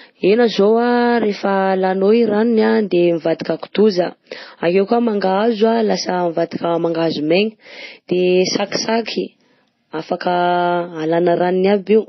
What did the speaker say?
hena zao rehefa alanao ranony a de mivadika kitoza, akeo koà mangahazo lasa mivadika mangahazo megna, de sakisaky afaka alana ranony aby io,